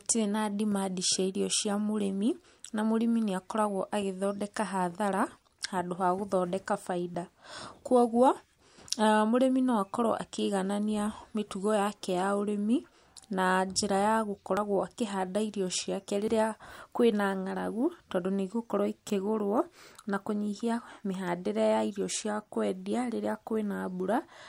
gũtirĩ na demand cia irio cia mũrĩmi na mũrĩmi nĩ akoragwo agĩthondeka hathara handũ ha gũthondeka baita. Koguo mũrĩmi no akorwo akĩiganania mĩtugo yake ya ũrĩmi, na njĩra ya gũkoragwo akĩhanda irio ciake rĩrĩa kwĩna ngaragu, tondũ nĩ igũkorwo ikĩgũrwo, na kũnyihia mĩhandĩre ya irio cia kwendia rĩrĩa kwĩna mbura,